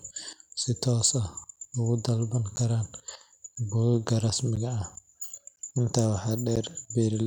si toos ah uga dalban karaan bogagga rasmiga ah. Intaa waxaa dheer, beeraleyda